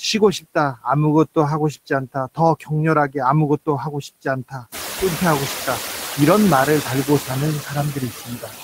쉬고 싶다. 아무것도 하고 싶지 않다. 더 격렬하게 아무것도 하고 싶지 않다. 은퇴하고 싶다. 이런 말을 달고 사는 사람들이 있습니다.